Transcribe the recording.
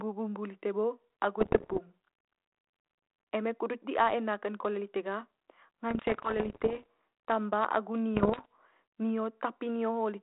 bumbu lite bo agu tepung. Eme kudut di'a enak ken kole lite gah, ngance kole lite tamba agu nio, nio tapi nio ho lite